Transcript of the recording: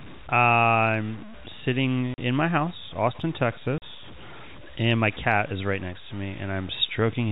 I'm sitting in my house, Austin, Texas, and my cat is right next to me, and I'm stroking